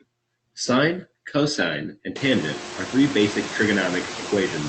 Sine, cosine and tangent are three basic trigonometric equations